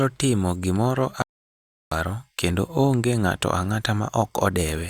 timo gimoro modwaro, kendo onge ng'ato ang'ata ma ok odewe".